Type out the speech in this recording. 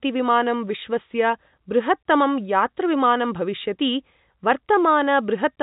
इति विमानं विश्वस्य बृहत्तमं यातृविमानं भविष्यति, वर्तमानबृहत्तमस्य